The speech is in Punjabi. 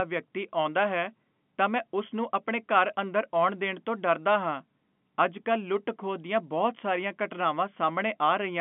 ਵਿਅਕਤੀ ਆਉਂਦਾ ਹੈ, ਤਾਂ ਮੈਂ ਉਸ ਨੂੰ ਆਪਣੇ ਘਰ ਅੰਦਰ ਉਣ ਦੇਣ ਤੋਂ ਡਰਦਾ ਹਾਂ ਅੱਜ ਕੱਲ੍ਹ ਲੁੱਟ ਖੋਹ ਦੀਆਂ ਬਹੁਤ ਸਾਰੀਆਂ ਘਟਨਾਵਾਂ ਸਾਹਮਣੇ ਆ ਰਹੀਆਂ